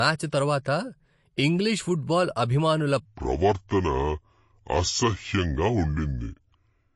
match తర్వాత English football అభిమానుల ప్రవర్తన అసహ్యంగా ఉండింది,